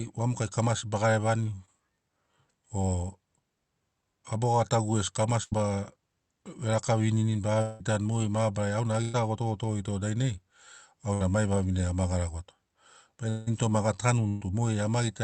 vamokai kamasi ba garevani o gabogatu gesi kamasi ba verakavevinini baga vegitani mogeri mabarari au na a gita gotogotorito dainai au na mai vavine ama garagoato benamo ini toma ga tanuni tu mogeri ama